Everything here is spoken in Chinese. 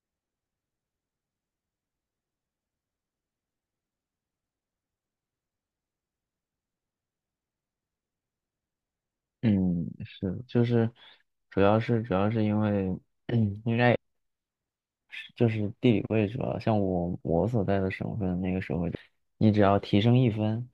嗯，是，就是，主要是主要是因为，嗯，应该也就是地理位置吧。像我我所在的省份，那个时候就你只要提升一分，